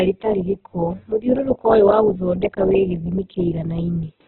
rĩrĩa rĩtarĩ gĩko, mũthiũrũrũko ũyũ wa gũthondeka wĩ gĩthiminĩ kĩiganaine.